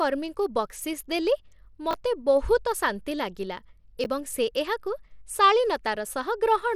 କର୍ମୀଙ୍କୁ ବକ୍ସିସ୍ ଦେଲି, ମୋତେ ବହୁତ ଶାନ୍ତି ଲାଗିଲା, ଏବଂ ସେ ଏହାକୁ ଶାଳୀନତାର ସହ ଗ୍ରହଣ